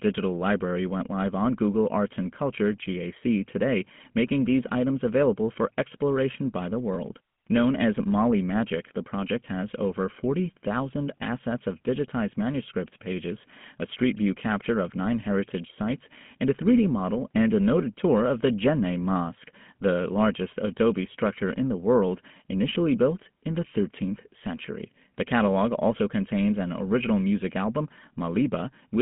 digital library went live on Google Arts and Culture GAC today, making these items available for exploration by the world. Known as Mali Magic, the project has over 40,000 assets of digitized manuscript pages, a street view capture of nine heritage sites, and a 3D model and a noted tour of the Jenne Mosque, the largest adobe structure in the world, initially built in the 13th century. The catalog also contains an original music album, Maliba,